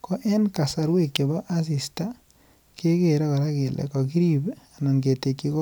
en kasarwek chebo asista kekere kele kakitekyi